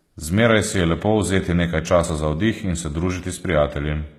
Zmeraj si je lepo vzeti nekaj časa za oddih in se družiti s prijatelji.